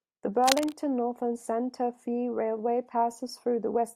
The Burlington Northern Santa Fe Railway passes through the western